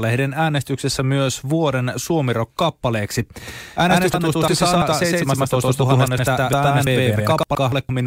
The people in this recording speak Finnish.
Iltalehden äänestyksessä myös vuoden Suomi Rock-kappaleeksi. Äänestyksessä annetuista 17 000 äänestä VVn kappale kahmi